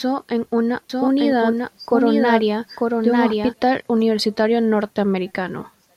en una unidad coronaria de un hospital universitario norteamericano.